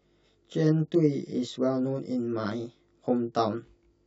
Jian Dui is well known in my hometown